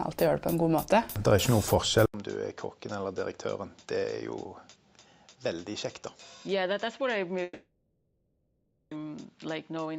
alltid gjøre det på en god måte. Det er ikke noen forskjell om du er kokken eller direktøren. Det er jo veldig kjekt, da. Ja, det er det jeg maybe um, like knowing that I